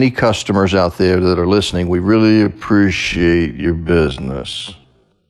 any customers out there that are listening, we really appreciate your business.